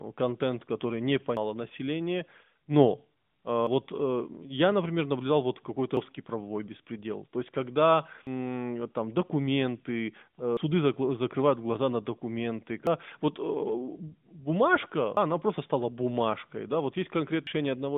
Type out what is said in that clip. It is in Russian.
контент, который не понимало население. Но а, вот э, я, например, наблюдал вот какой-то жесткий правовой беспредел. То есть, когда там документы, э, суды закрывают глаза на документы, когда вот э, бумажка, да, она просто стала бумажкой, да, вот есть конкретное решение одного